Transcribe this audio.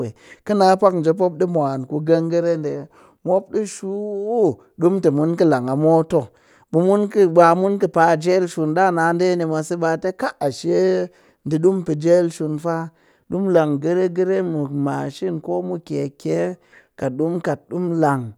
ɦee, kɨna pak njep mop ɗi mwan ku gengire ɗe, mop ɗi shuu ɗi mu tɨ mun kɨ lang a moto ɓe mun ɓa mun kɨ pee jel shun, d'aana ɗeni mwase ɓatɨ kai ashe ɗii ɗi mu pee jel shun fa ɗi mu lang gergire ɗe ko mu machine ko mu keke kat ɗimu kat ɓemu lang